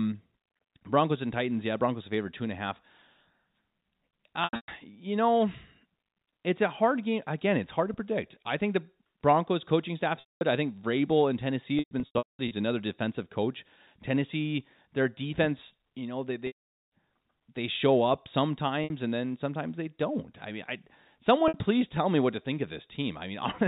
Broncos and Titans, yeah, Broncos are favored two and a half. Uh, you know, it's a hard game. Again, it's hard to predict. I think the Broncos coaching staff's good. I think Vrabel in Tennessee has been solid. He's another defensive coach. Tennessee, their defense, you know, they they show up sometimes and then sometimes they don't. I mean, I someone please tell me what to think of this team. I mean,